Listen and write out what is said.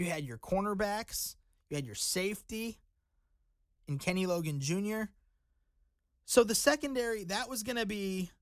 had your cornerbacks, you had your safety, and Kenny Logan Jr. So the secondary, that was going to be